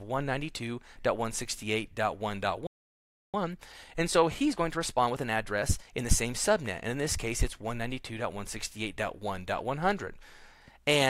192.168.1.1, and so he's going to respond with an address in the same subnet. And in this case, it's 192.168.1.100.